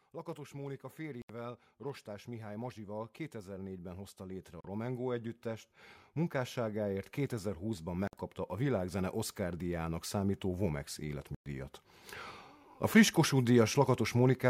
Lakatos Mónika férjével, Rostás Mihály Mazsival 2004-ben hozta létre a Romengo együttest, munkásságáért 2020-ban megkapta a világzene Oscar díjának számító Vomex életműdíjat. A friss Kossuth díjas Lakatos Mónikával